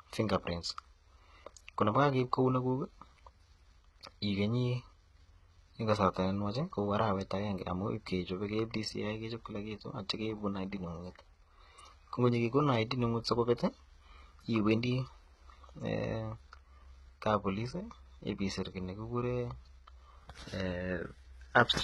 fingure prints konebo kageib kouneek guuk iih igenyii en kasarta nenwaach kouu arawet agenge omuun ibkechobe keib directorate criminal investigation keib kila gitu atyoo keibuun aany kiit nengunget konyogegonin identification card nengunget sikobeet iih iwenddii eeh kappolis iih ibisiir kiit negigureen um eeh um abstract